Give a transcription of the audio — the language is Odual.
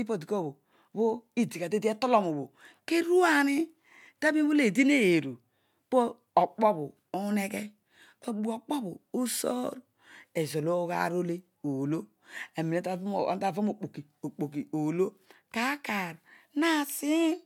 ibha kua obha bho idigha tetoh obho kiruani tanero o eedi yeeni po okpobho oneghe abua okpobho ogoor ozon ogha aar ole oolo aroero olo ontava reo kpokioelo kaar kaar nasim,